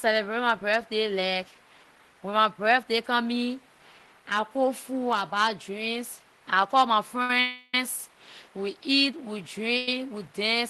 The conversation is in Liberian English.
celebrate my birthday like, when my birthday coming- I cook food, I buy drinks, I call my friends, we eat, we drink, we dance,